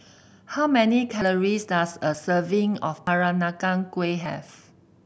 how many calories does a serving of Peranakan Kueh have